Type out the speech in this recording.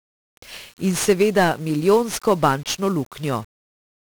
In seveda milijonsko bančno luknjo.